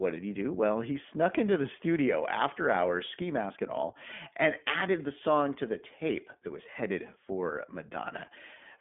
did he do? Well, he snuck into the studio after hours, ski mask and all, and added the song to the tape that was headed for Madonna.